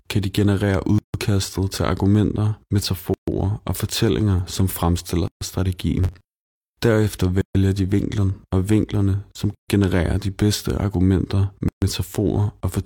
kan de generere udkastet til argumenter, metaforer og fortællinger, som fremstiller strategien. Derefter vælger de vinklerne og vinklerne, som genererer de bedste argumenter, metaforer og